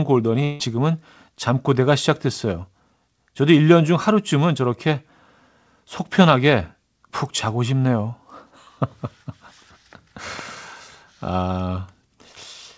골더니 지금은 잠꼬대가 시작됐어요. 저도 1년 중 하루쯤은 저렇게 속 편하게 푹 자고 싶네요. 아,